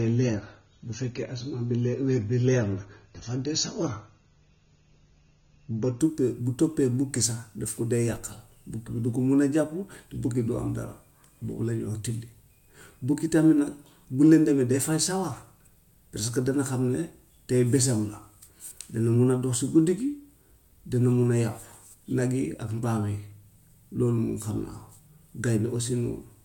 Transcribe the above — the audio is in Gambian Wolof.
leer, bu fekkee asamaan bi le- weer bi leer na dafa de sawar. Boo toppee bu toppee bukki sax daf ko dee yàqa bukki bi du ko mun a jàpp te bukki du am dara, boobu la ñuy wax till. Bukki tamit nag bu lëndamee dafay sawar parce que dana xam ne tey bésam la dana mun a dox si guddi gi, dana mën a yàpp nag yi ak mbaam yi loolu moom xam naa ko, gaynde aussi noonu